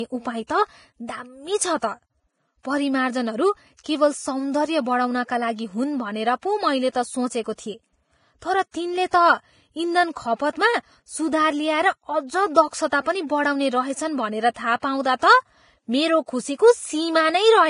उपाय त दाम्मी छ त। परिमार्जनहरू केवल सौन्दर्य बढाउनका लागि हुन् भनेर पो मैले त सोचेको थिएँ, तर तिनले त इन्धन खपतमा सुधार ल्याएर अझ दक्षता पनि बढाउने रहेछन् भनेर थाहा पाउँदा त मेरो खुसीको सीमा नै रहेन।